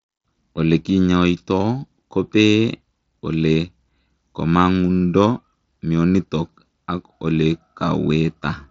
olekinyaitoo kopee olee komangundoo mionitook ak olekawetaaa